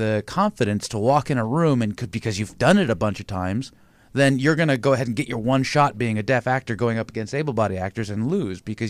the confidence to walk in a room and could, because you've done it a bunch of times, then you're going to go ahead and get your one shot being a deaf actor going up against able bodied actors and lose because